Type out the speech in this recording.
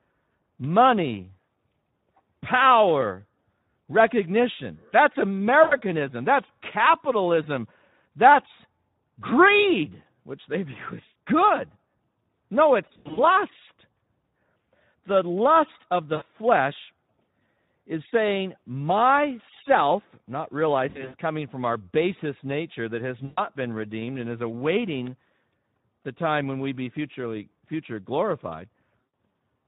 money, power, recognition. That's Americanism. That's capitalism. That's greed, which they view as good. No, it's lust. The lust of the flesh is saying, myself, not realizing it's coming from our basest nature that has not been redeemed and is awaiting the time when we be futurely, future glorified